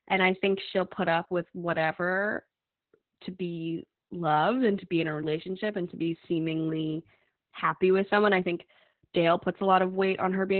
And I think she'll put up with whatever to be loved and to be in a relationship and to be seemingly happy with someone. I think Dale puts a lot of weight on her being